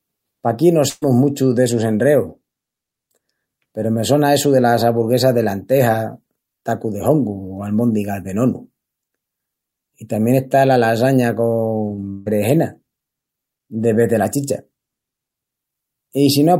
Paquí no semus muchu d'essus enreus. Peru me sona essu delas aburguesas de lantejas, tacus de hongus o almòndigas de nonus. I tamién está la lasaña con beregenas de vés dela chicha. I si no